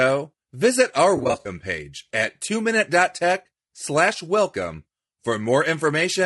show, visit our welcome page at 2minute.tech slash welcome for more information